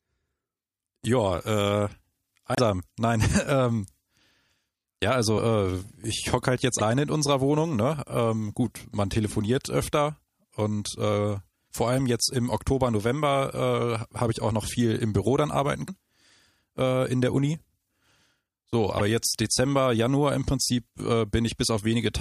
Ja, äh, einsam. Nein. Ähm, ja, also äh, ich hocke halt jetzt alleine in unserer Wohnung. Ne? Ähm, gut, man telefoniert öfter und äh, vor allem jetzt im Oktober, November äh, habe ich auch noch viel im Büro dann arbeiten können äh, in der Uni. So, aber jetzt Dezember, Januar im Prinzip äh, bin ich bis auf wenige